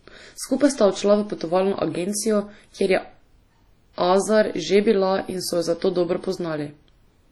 Skupaj sta odšla v potovalno agencijo, kjer je Azar že bila in so jo zato dobro poznali.